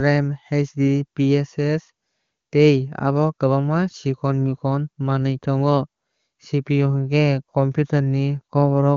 RAM HDD PSU tei tebo kwbangma chhikon mikon manwi tongo. CPU hinkhe computer ni bokhorok